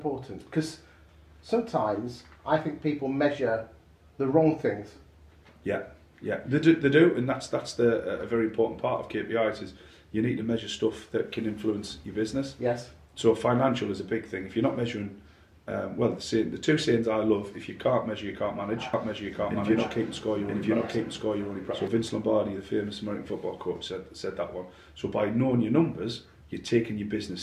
important? Because sometimes I think people measure the wrong things. Yeah. Yeah, they do, they do, and that's that's the a very important part of KPIs is you need to measure stuff that can influence your business. Yes. So financial is a big thing. If you're not measuring, um, well, the, the two sayings I love: if you can't measure, you can't manage, and if you're not keeping score, you're only practicing. So Vince Lombardi, the famous American football coach, said said that one. So by knowing your numbers, you're taking your business